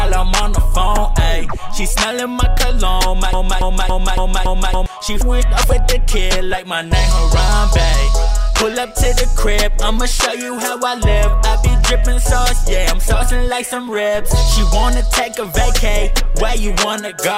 while I'm on the phone, ayy. She smelling my cologne, might She went up with the kid like my name Harambe. Pull up to the crib, I'ma show you how I live. I be dripping sauce, yeah, I'm saucing like some ribs. She wanna take a vacay, where you wanna